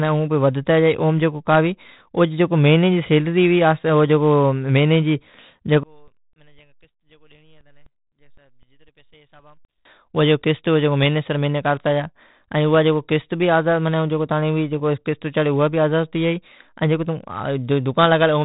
ودھتی جائی۔ مھینی جی قسط جکو ڈینڑی ھی تنیں۔ جتری پئسی ھی او حسابام مھینی جا کاڈھتا جا، اوم تانڑی قسط بی آزاد ھوی۔ دکاں لگالی اون